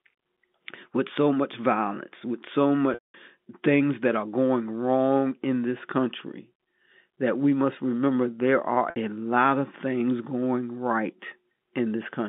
with so much violence, with so much things that are going wrong in this country that we must remember there are a lot of things going right in this